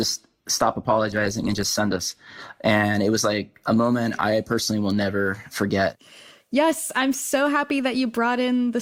just stop apologizing and just send us. And it was like a moment I personally will never forget. Yes, I'm so happy that you brought in the